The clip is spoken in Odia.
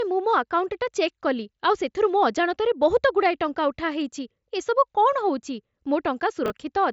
ମୁଁ ମୋ' ଆକାଉଣ୍ଟ୍‌ଟା ଚେକ୍ କଲି, ଆଉ ସେଥିରୁ ମୋ ଅଜାଣତରେ ବହୁତଗୁଡ଼ାଏ ଟଙ୍କା ଉଠା ହେଇଛି । ଏସବୁ କ'ଣ ହଉଛି? ମୋ' ଟଙ୍କା ସୁରକ୍ଷିତ